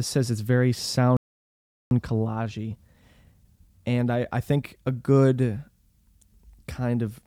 says it's very sound collagey. And I, I think a good kind of